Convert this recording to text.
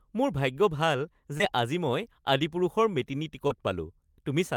মোৰ ভাগ্য ভাল যে আজি মই "আদিপুৰুষ"ৰ মেটিনী টিকট পালোঁ। তুমি